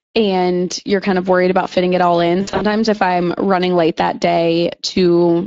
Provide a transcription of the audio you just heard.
and you're kind of worried about fitting it all in. Sometimes, if I'm running late that day to